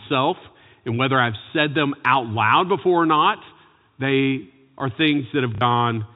myself, and whether I've said them out loud before or not, they are things that have gone